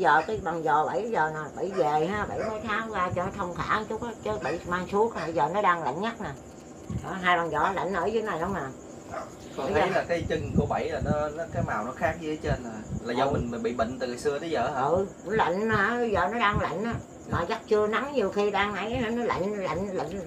giờ cái bằng giờ bảy giờ nè bảy về ha bảy mấy tháng ra cho thông thả chút á chứ bảy mang suốt nè giờ nó đang lạnh nhất nè đó, hai bằng giỏ lạnh ở dưới này lắm nè à? còn thấy là cái chân của bảy là nó, nó cái màu nó khác với trên là là do ừ. mình, bị bệnh từ xưa tới giờ hả ừ lạnh hả giờ nó đang lạnh á mà chắc chưa nắng nhiều khi đang ấy nó lạnh lạnh lạnh